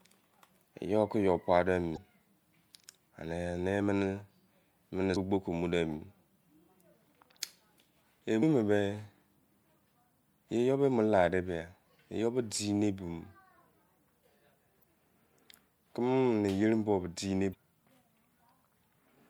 yoi-ke yoi pa- de-ne mene kpo seume ne, ye- be-be yobe yela-de beh, yor di ne bi nor, jeonwoh yerin lowo kin